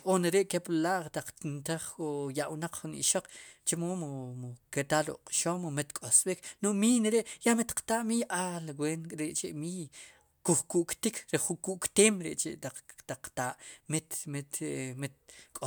k'oneri' kepli laa yab'wnaq jun ixoq chomo ketaal ri q'xom mu miy tk'osb'ik no'j miiy neri' yamitiq taa miiy a mele qeen ween k'ri'chi' miiy kujku'ktik ri jun k'u'kteem nim ri chi' taq qtaa mit mit mit